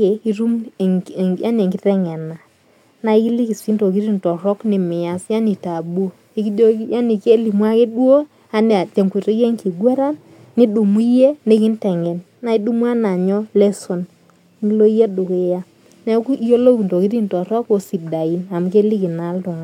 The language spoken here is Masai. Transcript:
etum enkiteng'ena naa ekilikii sii ntokitin torok nimias yaani taboo kelimu ake duo tee nkoitoi enkiguran nidumu eyie nikitengen naa edumu enaa lesson nilo eyie dukuya eyiolou entokitin sidain oo ntorok amu keliki naa iltung'ana